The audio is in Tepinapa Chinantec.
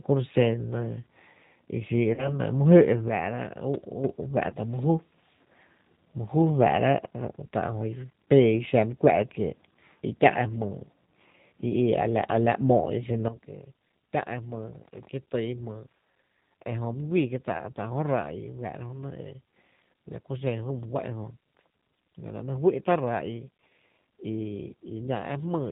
kuro’ xen e nɇɇ i xíí’ nɇ my jöö’ re fáá’ra, úú’ my jú, mý jú fáá’rá’ tá’ jö i pee i xa my kuⱥ’ kiee’ i tä’ ä’ jmyy i i a la ‘moo i xino que tä’ ä’ jmyy ki týý jmyy e Jpo my my guíi kie’ tá’ jö ráá’ i re fáá’ra jö nɇ, la ku xen júú e my fá’n jö la nɇ ‘nɇ’ fý’ tá’ ráá’ i i náá’ ä’ jmýy